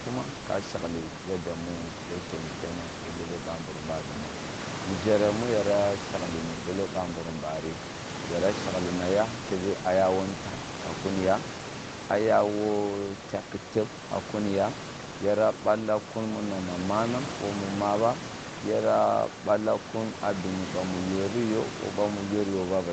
kuma ka shaghe yadda mu ya kenne kenne wo bele bamburu ba dom nʒhere mu yara shagli ni bele ba mburum bari yara shagh na ya tebe a yawo ntan a kum ya a ya wo tekki tob a kuni ya yara balla un muna na nanng wo mu ma ba yara ball kun abini bamu yerri yo wo bamu yeryo ba ab